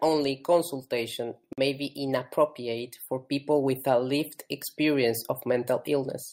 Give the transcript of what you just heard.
consultation may be inappropriate for people with a lived experience of mental illness.